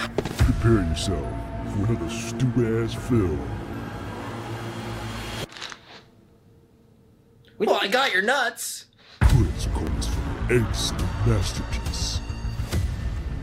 Prepare yourself for another stupid ass film. Well, I got your nuts. Critics coins calling this eggs to masterpiece.